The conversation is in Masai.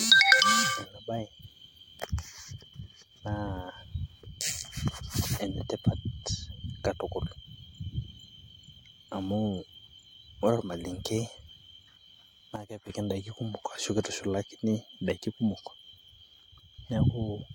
ena bae naa enetipat tukul amu ore olmalenge naa kepiki n`daikin kumok ashu kitushulakini in`daikin kumok niaku